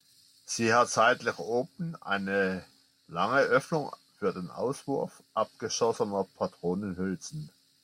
Sie hat seitlich oben eine lange Öffnung für den Auswurf abgeschossener Patronenhülsen.